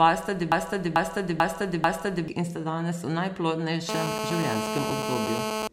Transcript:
sta in sta danes v najplodnejšem življenjskem obdobju.